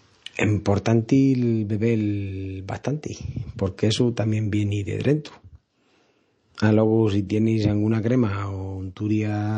Emportanti’l bebel bastanti porque essu tamién vieni de drentu. Alogu si tienis anguna crema o unturia